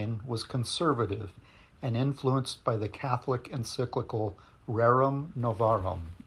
was conservative and influenced by the Catholic encyclical "Rerum novarum".